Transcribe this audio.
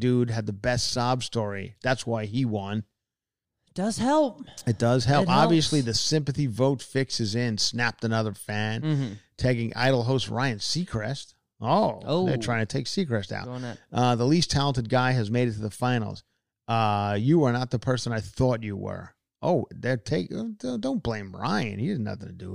dude had the best sob story. That's why he won. Does help. It does help. It Obviously, helps. the sympathy vote fixes in, snapped another fan, mm-hmm. tagging Idol host Ryan Seacrest. Oh, oh, they're trying to take Seacrest out. Uh, the least talented guy has made it to the finals. Uh, you are not the person I thought you were. Oh, they're take. Uh, don't blame Ryan. He has nothing to do